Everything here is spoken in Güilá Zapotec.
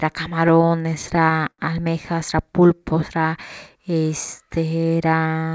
ra camarones, ra almejas, ra pulpos, ra, este ra